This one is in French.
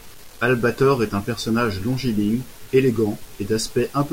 Albator est un personnage longiligne, élégant et d'aspect un peu